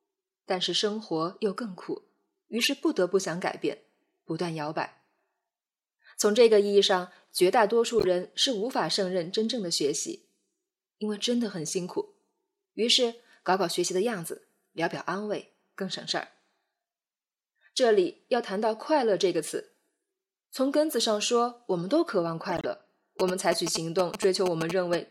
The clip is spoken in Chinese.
但是生活又更苦，于是不得不想改变，不断摇摆。从这个意义上，绝大多数人是无法胜任真正的学习，因为真的很辛苦。于是，搞搞学习的样子，聊表安慰，更省事儿。这里要谈到“快乐”这个词，从根子上说，我们都渴望快乐。我们采取行动，追求我们认为